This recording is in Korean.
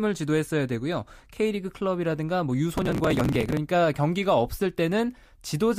지도했어야 되고요. K리그 클럽이라든가 뭐 유소년과의 연계 그러니까 경기가 없을 때는